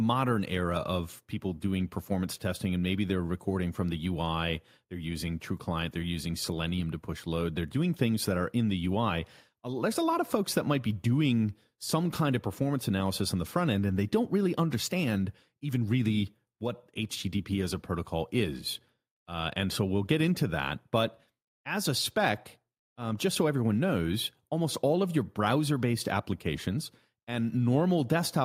modern era of people doing performance testing and maybe they're recording from the UI, they're using TruClient, they're using Selenium to push load, they're doing things that are in the UI. Uh, there's a lot of folks that might be doing some kind of performance analysis on the front end and they don't really understand even really what HTTP as a protocol is. Uh, and so we'll get into that. But as a spec, um, just so everyone knows, almost all of your browser based applications and normal desktop